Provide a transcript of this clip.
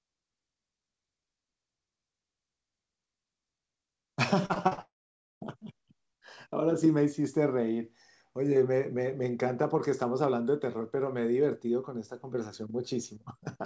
Ahora sí me hiciste reír. Oye, me, me- me encanta porque estamos hablando de terror, pero me he divertido con esta conversación muchísimo.